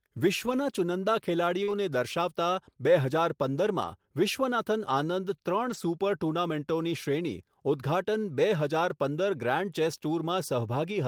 વિશ્વના ચુનંદા ખેલાડીઓને દર્શાવતા, બે હજાર પંદરમાં, વિશ્વનાથન આનંદ ત્રણ સુપર ટૂર્નામેન્ટોની શ્રેણી, ઉદ્ઘાટન બે હજાર પંદર ગ્રાન્ડ ચેસ ટૂરમાં સહભાગી